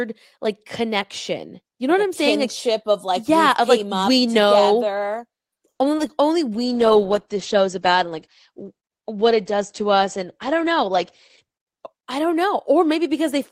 like connection. You know what the I'm saying? Kinship like, of like yeah, of like we know. Only like only we know what this show is about and like w- what it does to us, and I don't know. Like I don't know. Or maybe because they